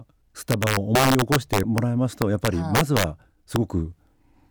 あ、スタバを思い起こしてもらいますとやっぱりまずはすごく